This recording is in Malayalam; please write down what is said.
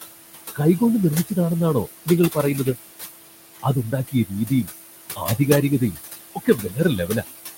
കൈകൊണ്ട് നിർമ്മിച്ചതാണെന്നാണോ നിങ്ങൾ പറയുന്നത് ? അത് ഉണ്ടാക്കിയ രീതിയും ആധികാരികതയും ഒക്കെ വേറെ ലെവലാ,